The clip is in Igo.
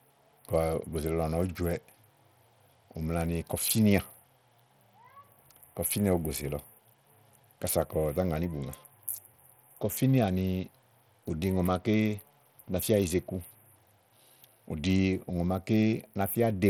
ka ògòzè lɔ nɔ̀nɔ ɔ̀ɔ jɔwɛ, ù mla ni kɔ fínɛà kɔ fínɛ ògòzè lɔ kása kɔ zá ŋa níìbùŋà. Kɔ fínɛà ni ùɖí ùŋò màaké na fíá yize iku, ù ɖi ùŋò màaké na fíá ɖe